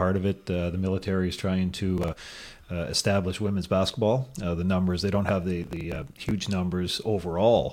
part of it. Uh, the military is trying to. Uh, uh, establish women's basketball. Uh, the numbers they don't have the the uh, huge numbers overall